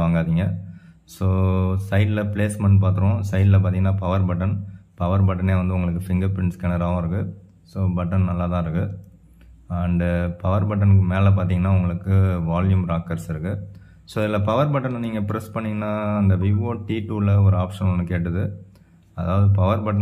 வாங்காதீங்க ஸோ சைடில் பிளேஸ்மெண்ட் பார்த்துருவோம் சைடில் பார்த்தீங்கன்னா பவர் பட்டன் பவர் பட்டனே வந்து உங்களுக்கு ஃபிங்கர் பிரிண்ட் ஸ்கேனராகவும் இருக்குது ஸோ பட்டன் நல்லா தான் இருக்குது அண்டு பவர் பட்டனுக்கு மேலே பார்த்தீங்கன்னா உங்களுக்கு வால்யூம் ராக்கர்ஸ் இருக்குது ஸோ இதில் பவர் பட்டனை நீங்கள் ப்ரெஸ் பண்ணிங்கன்னா அந்த விவோ டி டூவில் ஒரு ஆப்ஷன் ஒன்று கேட்டது அதாவது பவர் பட்டனை